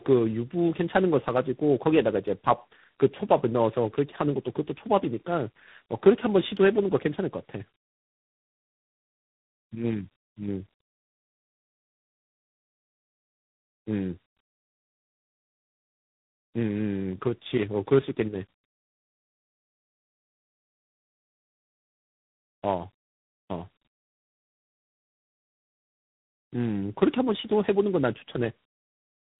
그 유부 괜찮은 거 사가지고 거기에다가 이제 밥, 그 초밥을 넣어서 그렇게 하는 것도 그것도 초밥이니까 어, 그렇게 한번 시도해보는 거 괜찮을 것 같아. 음, 음, 음, 음, 음, 그렇지. 어, 그럴 수 있겠네. 어, 어, 음, 그렇게 한번 시도해보는 건 난 추천해.